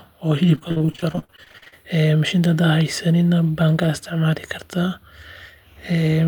bangaa aad isticmaali kartaa